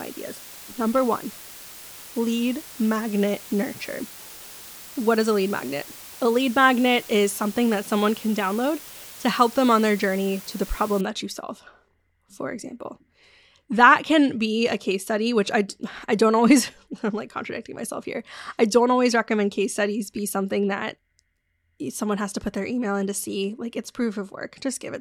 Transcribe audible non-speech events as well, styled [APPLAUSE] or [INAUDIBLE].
ideas. Number one, lead magnet nurture. What is a lead magnet? A lead magnet is something that someone can download to help them on their journey to the problem that you solve, for example. That can be a case study, which I, I don't always, [LAUGHS] I'm like contradicting myself here. I don't always recommend case studies be something that someone has to put their email in to see. Like it's proof of work, just give it